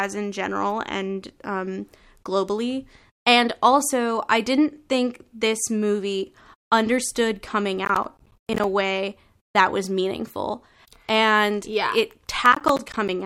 in general and um, globally, and also, I didn't think this movie understood coming out in a way that was meaningful. And yeah. it tackled coming